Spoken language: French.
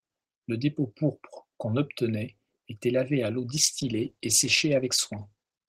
Le dépôt pourpre qu'on obtenait était lavé à l'eau distillée et séché avec soin.